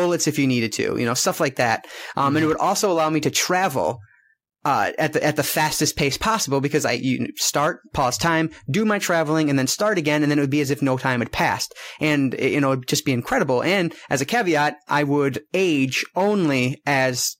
bullets if you needed to you know stuff like that um, mm-hmm. and it mm-hmm. would also allow me to travel uh, at the at the fastest pace possible because I you start, pause time, do my traveling, and then start again, and then it would be as if no time had passed, and eh, you know it'd just be incredible. And as a caveat, I would age only as